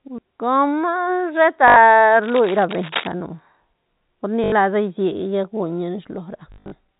sheta rlui ra beñ canu por nic lasa isella guñane shilo racne